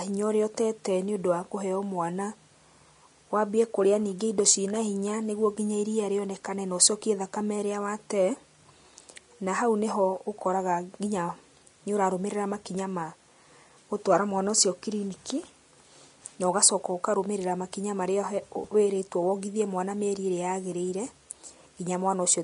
hinya ũrĩa ũtete nĩ ũndũ wa kũheo mwana, waambie kũrĩa ningĩ indo cie na hinya nĩguo nginya iria ríonekane na ũcokie thakame ĩrĩa watee, nahau nĩ ho ũkoraga nginya nĩ ũrarũmĩrĩra makinya ma gũtwara mwana ũcio kiriniki na ũgacoka ũkarũmĩrĩra makinya marĩa wĩrĩtwo wongithie mwana mĩeri ĩrĩa yaagĩrĩire nginya mwana ũcio